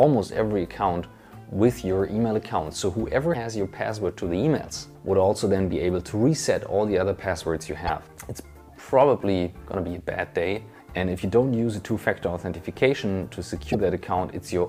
almost every account with your email account. So whoever has your password to the emails would also then be able to reset all the other passwords you have. It's probably gonna be a bad day. And if you don't use a two-factor authentication to secure that account, it's your